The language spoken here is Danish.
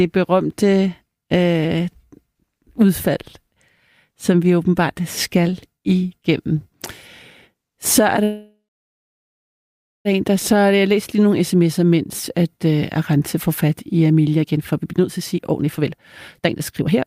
det berømte øh, udfald, som vi åbenbart skal igennem. Så er der en, der så... Jeg læste lige nogle sms'er, mens at øh, Arante får fat i Amelia igen, for vi bliver nødt til at sige ordentligt farvel. Der er en, der skriver her,